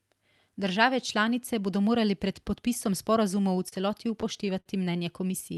Države članice bodo morale pred podpisom sporazumov v celoti upoštevati mnenje komisije.